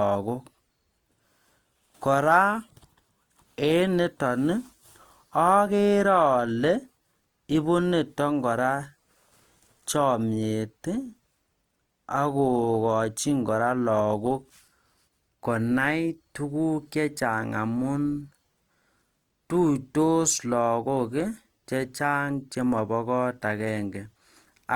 logok kora en niton ogeere ole ibu niton kora chomiet ak kokojinkora logok konai tuguk chechang amun tuitos logok chechang chemobo koot agenge